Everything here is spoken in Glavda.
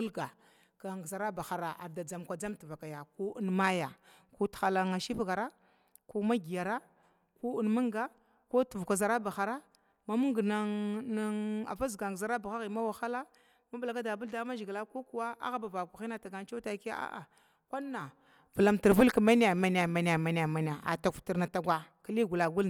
milga dzarabahara arda dzamku dzamga tivakaya aimaya ko tihala shiggara ko enmiga ko tivaha varavara mamignin nin zerabahaga ma wahala vilaka vigl dadamazgila atagan ciwa a'a kwuna enviltir vilga ki maina maina maina a tugtirna tuga ma gulagulnina ma